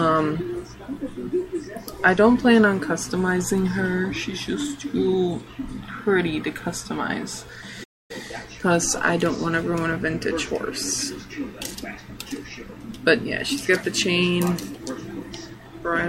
Um, I don't plan on customizing her. She's just too pretty to customize. Plus, I don't want to ruin a vintage horse. But yeah, she's got the chain, bridle,